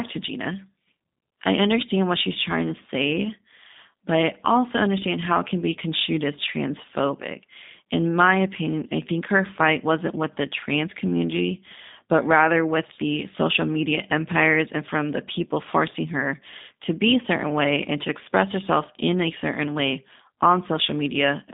to Gina. I understand what she's trying to say, but I also understand how it can be construed as transphobic. In my opinion, I think her fight wasn't with the trans community, but rather with the social media empires and from the people forcing her to be a certain way and to express herself in a certain way on social media,